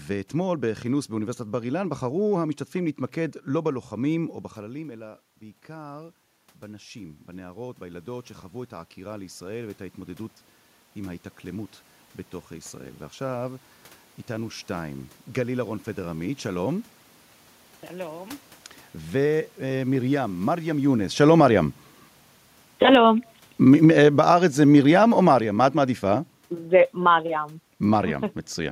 ואתמול, בכינוס באוניברסיטת בר אילן, בחרו המשתתפים להתמקד לא בלוחמים או בחללים, אלא בעיקר בנשים, בנערות, בילדות שחוו את העקירה לישראל ואת ההתמודדות עם ההתאקלמות בתוך ישראל. ועכשיו, איתנו שתיים. גליל אהרון פדר עמית, שלום. שלום. ומרים, מרים יונס, שלום מרים. שלום. אה, בארץ זה מרים או מרים? מה את מעדיפה? זה מרים. מרים, מצוין.